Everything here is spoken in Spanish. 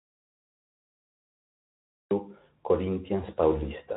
Club Corinthians Paulista.